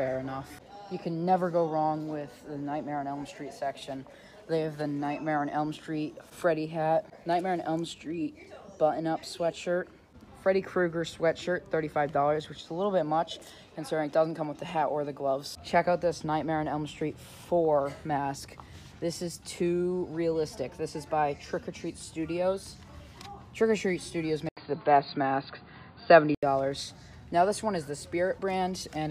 fair enough. You can never go wrong with the Nightmare on Elm Street section. They have the Nightmare on Elm Street Freddy hat, Nightmare on Elm Street button-up sweatshirt, Freddy Krueger sweatshirt, $35, which is a little bit much considering it doesn't come with the hat or the gloves. Check out this Nightmare on Elm Street 4 mask. This is too realistic. This is by Trick or Treat Studios. Trick or Treat Studios makes the best masks, $70. Now this one is the Spirit brand, and